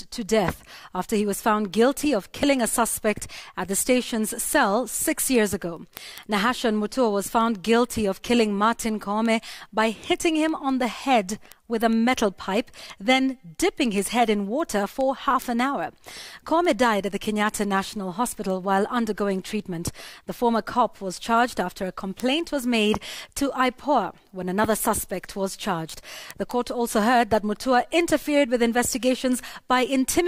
to death after he was found guilty of killing a suspect at the station's cell six years ago. Nahashon Mutua was found guilty of killing Martin Koome by hitting him on the head with a metal pipe, then dipping his head in water for half an hour. Koome died at the Kenyatta National Hospital while undergoing treatment. The former cop was charged after a complaint was made to IPOA when another suspect was charged. The court also heard that Mutua interfered with investigations by intimidating